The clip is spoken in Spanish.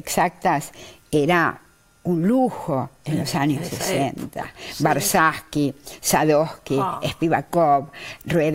exactas era un lujo en los años 60. Sí. Sadowski, ah. Spivakov,